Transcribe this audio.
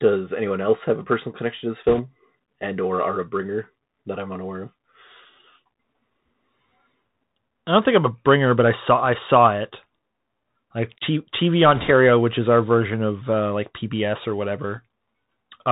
does anyone else have a personal connection to this film and or are a bringer that i'm unaware of i don't think i'm a bringer but i saw i saw it like T- tv ontario which is our version of uh, like pbs or whatever